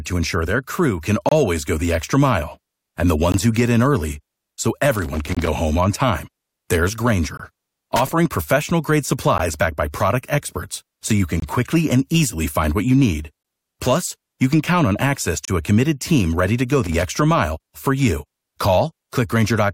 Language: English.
to ensure their crew can always go the extra mile, and the ones who get in early so everyone can go home on time, there's Grainger, offering professional grade supplies backed by product experts, so you can quickly and easily find what you need. Plus, you can count on access to a committed team ready to go the extra mile for you. Call, clickgranger.com,